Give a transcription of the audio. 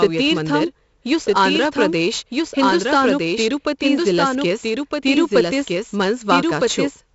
سائویت مٔنٛدِر تہٕ تھیرتھم، یُس آندھرا پردیش، ہندوستان کہِ تروپتی ضلعہٕ کِس تروپتیَس